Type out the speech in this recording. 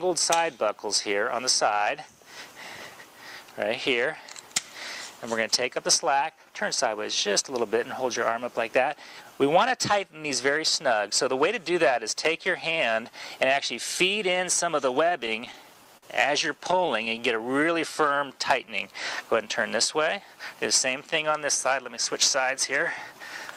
side buckles here on the side, right here. And we're going to take up the slack, turn sideways just a little bit and hold your arm up like that. We want to tighten these very snug. So the way to do that is take your hand and actually feed in some of the webbing as you're pulling and get a really firm tightening. Go ahead and turn this way. Do the same thing on this side. Let me switch sides here.